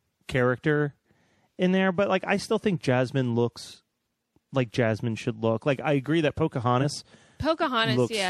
character in there, but like I still think Jasmine looks like Jasmine should look. Like I agree that Pocahontas. Pocahontas, yeah,